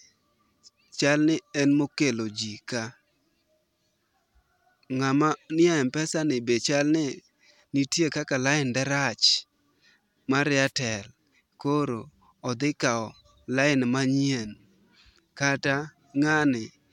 chal ni en mokelo ji ka. Ng'at manie m-pesa ni be chal ni nitie kaka lainde rach, mar airtel, koro odhi kawo lain manyien. Kata ng'ani